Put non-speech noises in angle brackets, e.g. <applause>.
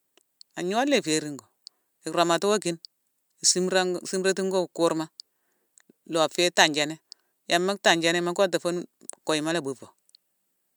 agnode lay nféri ngho, roomatuwa kine, <hesitation> isimrati ngho wu kurma; loobe fé tanjiné, yam ma tanjiné, mo koctu fune kuyiima la bufo,